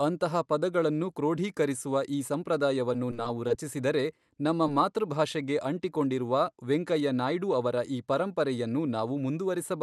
ಅಂತಹ ಪದಗಳನ್ನು ಕ್ರೋಢೀಕರಿಸುವ ಈ ಸಂಪ್ರದಾಯವನ್ನು ನಾವು ರಚಿಸಿದರೆ, ನಮ್ಮ ಮಾತೃಭಾಷೆಗೆ ಅಂಟಿಕೊಂಡಿರುವ ವೆಂಕಯ್ಯ ನಾಯ್ಡು ಅವರ ಈ ಪರಂಪರೆಯನ್ನು ನಾವು ಮುಂದುವರಿಸಬಹುದು.